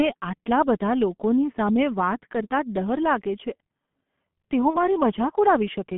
આટલા બધા લોકોની સામે વાત કરતાં ડર લાગે છે. તેઓ મારી મજાક ઉડાવી શકે